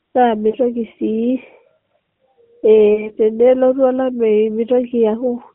naa mitoki si tenelotu olameyu mitoki aku